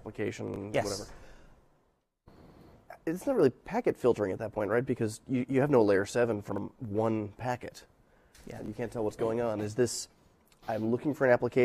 application, yes. whatever it's not really packet filtering at that point, right? Because you, you have no layer seven from one packet. Yeah. You can't tell what's going on. Is this, I'm looking for an application